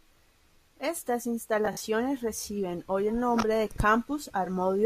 Estas instalaciones reciben hoy el nombre de Campus Harmodio